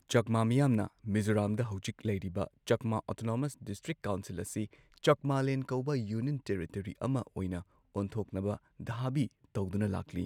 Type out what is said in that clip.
ꯆꯛꯃꯥ ꯃꯤꯌꯥꯝꯅ ꯃꯤꯖꯣꯔꯥꯝꯗ ꯍꯧꯖꯤꯛ ꯂꯩꯔꯤꯕ ꯆꯛꯃꯥ ꯑꯣꯇꯣꯅꯣꯃꯁ ꯗꯤꯁꯇ꯭ꯔꯤꯛ ꯀꯥꯎꯟꯁꯤꯜ ꯑꯁꯤ ꯆꯛꯃꯥꯂꯦꯟ ꯀꯧꯕ ꯌꯨꯅꯤꯌꯟ ꯇꯦꯔꯤꯇꯣꯔꯤ ꯑꯃ ꯑꯣꯏꯅ ꯑꯣꯟꯊꯣꯛꯅꯕ ꯙꯥꯕꯤ ꯇꯧꯗꯨꯅ ꯂꯥꯛꯂꯤ꯫